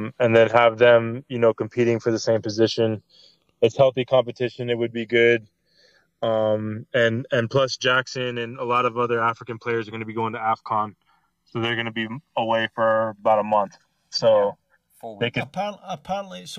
and then have them, you know, competing for the same position. It's healthy competition. It would be good. Um, and and plus Jackson and a lot of other African players are going to be going to Afcon, so they're going to be away for about a month. So yeah, they could. Apparently, apparently, it's